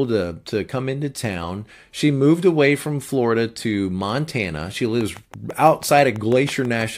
to, to come into town. She moved away from Florida to Montana. She lives outside of Glacier National